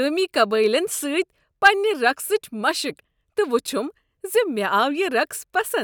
قبٲیلن سۭتۍ پنٛنہ رقصٕچ مشق تہٕ وچھم زِ مےٚ آو یہ رقص پسنٛد۔